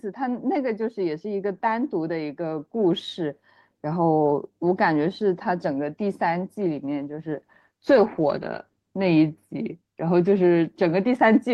思。它那个就是也是一个单独的一个故事，然后我感觉是它整个第三季里面就是最火的那一集。然后就是整个第三季，